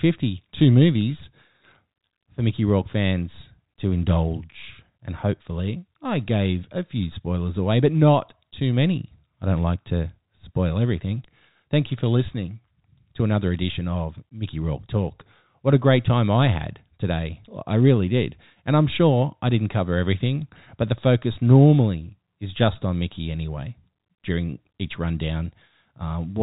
50, two movies for Mickey Rourke fans to indulge. And hopefully, I gave a few spoilers away, but not too many. I don't like to spoil everything. Thank you for listening to another edition of Mickey Rourke Talk. What a great time I had today. I really did. And I'm sure I didn't cover everything, but the focus normally is just on Mickey anyway during each rundown. Uh, what